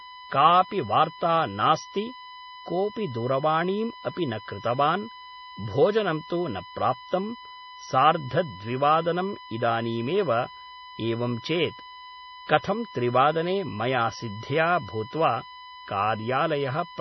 काऽपि वार्ता नास्ति कोऽपि दूरवाणीम् अपि न कृतवान् भोजनं तु न प्राप्तं सार्धद्विवादनम् इदानीमेव एवञ्चेत् कथं त्रिवादने मया सिद्धया भूत्वा कार्यालयः